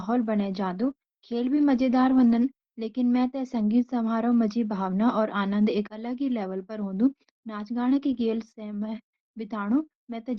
माहोल बने जांदू। खेल खेल भी मझेदार वंदान लेकिन मेते संगीत समारोह मजी भावना और आनंद एक अलग ही लेवल पर होंडू। नाच गान की गेल समय बितोनू में ते